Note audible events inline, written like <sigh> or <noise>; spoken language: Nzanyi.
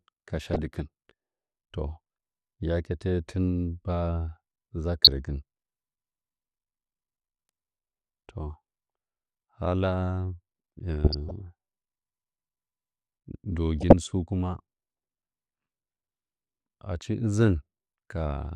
ka shadɨrɚkɨn to yakatan timba za kɨrɚgɨ <hesitation> ndɚ hala dwogin tsu kuma achi ɨzɚh ka